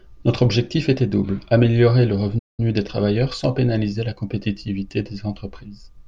Notre objectif était double : améliorer le revenu des travailleurs sans pénaliser la compétitivité des entreprises.